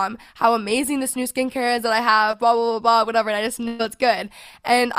how amazing this new skincare is that I have, blah, blah, blah, blah, whatever. And I just know it's good. And